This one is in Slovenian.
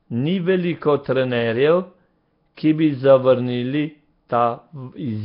Ni veliko trenerjev, ki bi zavrnili ta